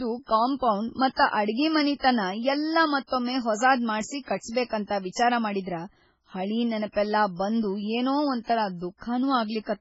Compound ಮತ್ತ ಅಡ್ಗಿಮನಿತನಾ ಯಲ್ಲಾ ಮತ್ತೊಮ್ಮೆ ಹೊಸಾದ್‌ ಮಾಡ್ಸಿ ಕಟ್ಸಬೇಕಂತ ವಿಚಾರ ಮಾಡಿದ್ರ ಹಳೀ ನೆನಪೆಲ್ಲಾ ಬಂದು ಏನೋ ಒಂಥರಾ ದುಃಖನೂ ಆಗ್ಲಿಕತ್ತದ.